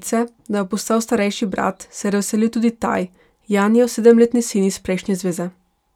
da bo postal starejši brat, se je razveselil tudi Taj, Janijev sedemletni sin iz prejšnje zveze.